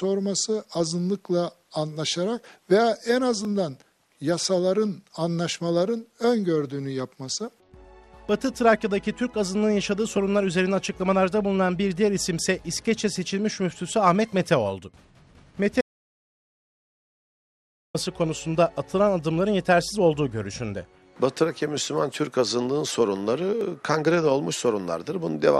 sorması, azınlıkla anlaşarak veya en azından yasaların, anlaşmaların öngördüğünü yapması. Batı Trakya'daki Türk azınlığının yaşadığı sorunlar üzerine açıklamalarda bulunan bir diğer isimse İskeç'e seçilmiş müftüsü Ahmet Mete oldu. Mete bulunması konusunda atılan adımların yetersiz olduğu görüşünde. Batı Müslüman Türk azınlığın sorunları kangren olmuş sorunlardır. Bunu devamlı